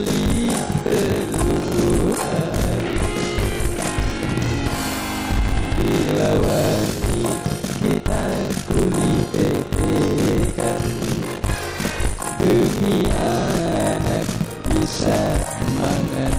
oli telungulan dilawan kita kuli bebekan demi anak bisa mangan